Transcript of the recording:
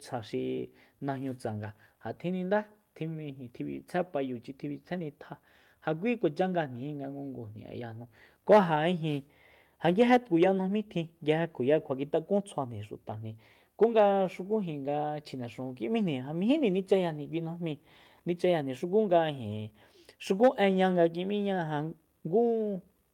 tsja xi najñu tsanga ja tji nindá tji ijin tjimichyitsjae payuchi tjiminchyitsjae nitja ja kui kuacha ngajnijin nga ngungujni ayajnu ku ja ijin ja nguije tkuya najmí tjin nguije tkuya kjuakitakún tsjuajni xutajni ku nga xukujin nga chjine xujun ki'míjni majíjni nichayajni kui najmíi nichayajni xuku nga ijin xuku énña nga ki'míña ja ngu-